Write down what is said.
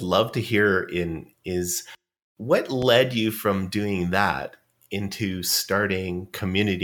love to hear in is what led you from doing that into starting Community